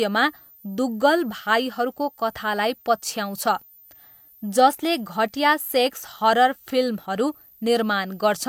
दुग्गल भाइहरूको कथालाई पछ्याउँछ जसले घटिया सेक्स हरर फिल्महरू निर्माण गर्छन्।